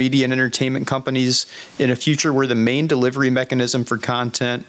media and entertainment companies in a future where the main delivery mechanism for content